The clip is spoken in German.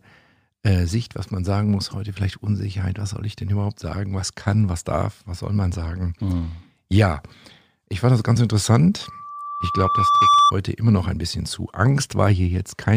äh, Sicht, was man sagen muss. Heute vielleicht Unsicherheit, was soll ich denn überhaupt sagen? Was kann, was darf, was soll man sagen? Mhm. Ja, ich fand das ganz interessant. Ich glaube, das trifft heute immer noch ein bisschen zu. Angst war hier jetzt kein